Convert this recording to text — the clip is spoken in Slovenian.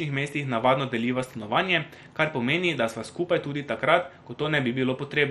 mestih navadno deliva stanovanje, kar pomeni, da sva skupaj tudi takrat, ko to ne bi bilo potrebno.